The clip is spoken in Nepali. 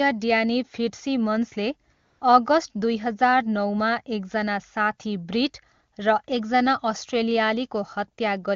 ड्यानी फिट्सिमन्सले अगस्ट दुई हजार नौमा एकजना साथी ब्रिट र एकजना अस्ट्रेलियालीको हत्या